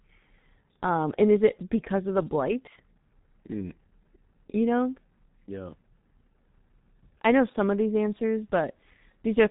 Um, and is it because of the blight? Mm. You know? Yeah. I know some of these answers, but these are